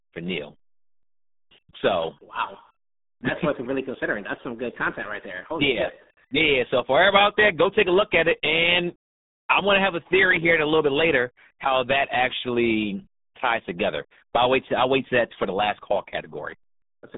for Neil. So wow, that's worth really considering. That's some good content right there. Holy yeah. shit! Yeah, so for everybody out there, go take a look at it. And I'm going to have a theory here in a little bit later how that actually ties together. But I'll wait to I'll wait to that for the last call category. That's